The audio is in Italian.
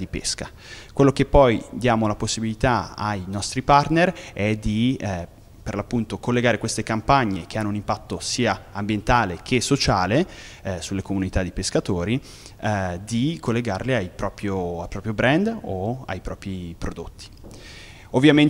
di pesca. Quello che poi diamo la possibilità ai nostri partner è di eh, per l'appunto collegare queste campagne che hanno un impatto sia ambientale che sociale eh, sulle comunità di pescatori, eh, di collegarle proprio, al proprio brand o ai propri prodotti. Ovviamente